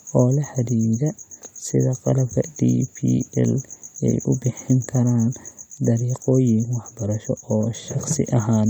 oo la xidhiidha sida qalabka DPL ay u bixin karaan dariiqooyin waxbarasho oo shakhsi ahaaneed.